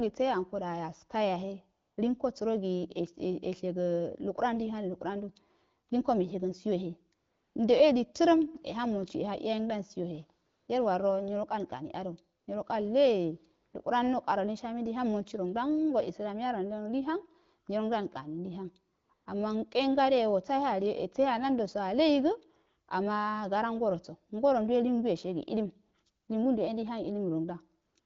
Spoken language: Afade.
seheanko ayashayo yohe linko sərogi ye yeshgo lukura ndu linko mei hagon siyohe ndeuwe itaram jehangdan suyohe yerwadan siyohe yermwardo nyironkka inkau ado nyironkai le lukuran nokaro lurishame ndei hang montirongdan so ulami yarongdan ndei hang ngrongdan ndei hang nurongdan inkani ndei hang ama nken garden wosha heli seheanado so alle yeso ama gara ngoroso ngoro nduwe lingu yeshega im lingu duwa e ndei hang illmurongdan